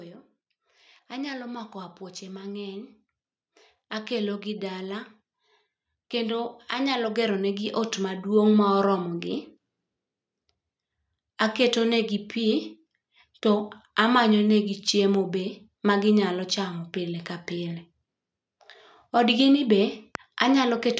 anyalo mako apuoche mang'eny, akelo gi dala kendo anyalo gero ne gi ot maduong' morogi, aketo ne gi pii to amanyo ne gi chiemo be ma ginyalo chamo pile ka pile. Odgi ni be anyalo keto